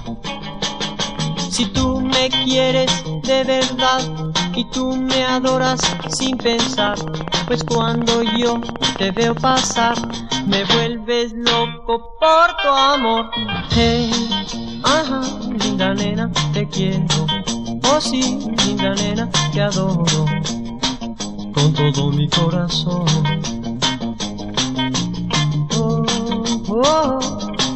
Si tú me quieres de verdad y tú me adoras sin pensar, pues cuando yo te veo pasar, me vuelves loco por tu amor. ajá, linda nena, te quiero. Oh sí, linda nena, te adoro con todo mi corazón. oh, oh. oh.